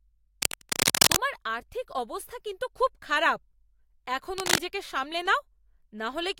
তোমার আর্থিক অবস্থা কিন্তু খুব খারাপ! এখনও নিজেকে সামলে নাও, নাহলে